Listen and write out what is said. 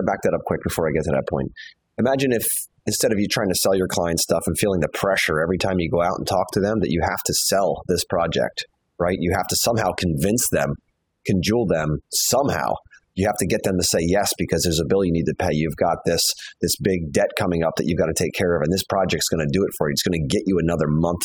to back that up quick before I get to that point. Imagine if instead of you trying to sell your client stuff and feeling the pressure every time you go out and talk to them that you have to sell this project, right? You have to somehow convince them cajole them somehow. You have to get them to say yes because there's a bill you need to pay. You've got this this big debt coming up that you've got to take care of, and this project's going to do it for you. It's going to get you another month's